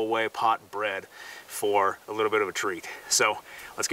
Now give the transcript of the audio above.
pot bread for a little bit of a treat. So let's get